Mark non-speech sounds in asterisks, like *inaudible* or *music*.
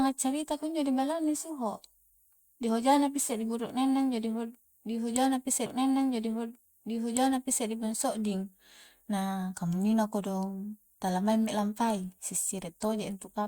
a'carita kunjo diballa na i suho di hoja na pi isse ri burukneng na injo *unintelligible* dihoja na pi isse di pung sodding mna kamunnina kodong tala maing mi lampai siri'siri toje' intu